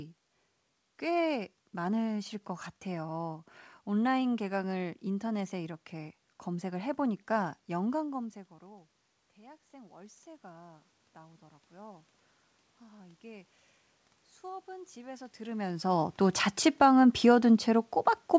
꽤 많으실 것 같아요. 온라인 개강을 인터넷에 이렇게 검색을 해보니까 연관 검색어로 대학생 월세가 나오더라고요. 아, 이게 수업은 집에서 들으면서 또 자취방은 비워둔 채로 꼬박꼬박